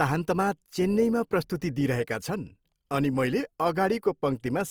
सप्ताहन्तमा चेन्नईमा प्रस्तुति दिइरहेका छन् अनि मैले अगाडिको पङ्क्तिमा